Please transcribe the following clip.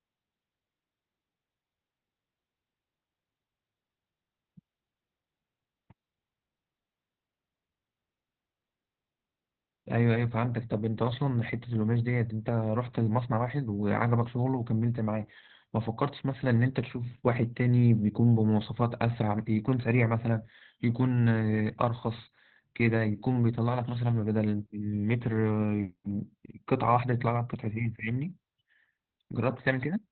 ايوه ايوه فهمتك طب انت اصلا حته القماش ديت انت رحت لمصنع واحد وعجبك شغله وكملت معاه ما فكرتش مثلا ان انت تشوف واحد تاني بيكون بمواصفات اسرع يكون سريع مثلا يكون آه، ارخص كده يكون بيطلع لك مثلا بدل المتر آه، قطعه واحده يطلع لك قطعتين فاهمني جربت تعمل كده